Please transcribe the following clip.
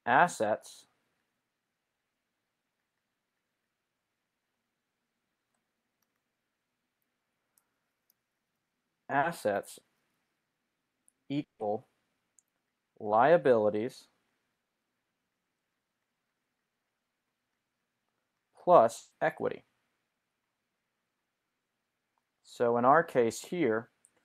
assets assets equal liabilities plus equity. So in our case here,